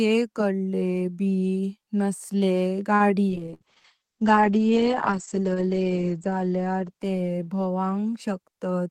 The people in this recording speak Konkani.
कड्ये ब नसले। गड्ये असलेले झाल्यार तेत भावांग शकतात